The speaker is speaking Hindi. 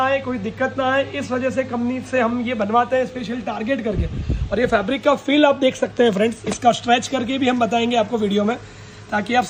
आए कोई दिक्कत ना आए इस वजह से कंपनी से हम ये बनवाते हैं स्पेशल टारगेट करके और ये फैब्रिक का फील आप देख सकते हैं फ्रेंड्स इसका स्ट्रेच करके भी हम बताएंगे आपको वीडियो में ताकि आप